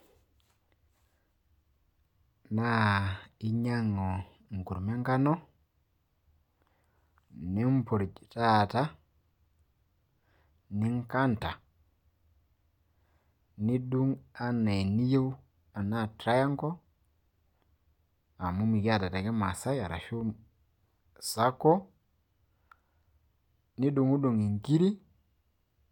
naa inyiang'u enkurma enkano, nimpurj taata, ninkanta, nidung' anaa eneyieu anaa triangle ashu circle, nidungidung inkiri,